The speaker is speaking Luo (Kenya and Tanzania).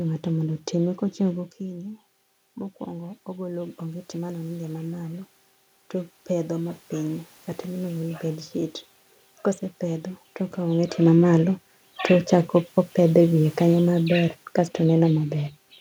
ng'ato mondo otime kochieo gokinyi. Mokwongo, ogolo onget manoninde mamalo topedho mapiny kata miluongo ni bedsheet. Kosepedho, tokao onget mamalo, tochako opedhe wiye kanyo maber kasto neno maber.